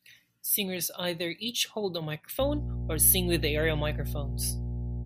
Singers either each hold a microphone or sing with area microphones.